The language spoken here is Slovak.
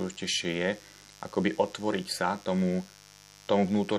najdôležitejšie je akoby otvoriť sa tomu, tomu vnútornému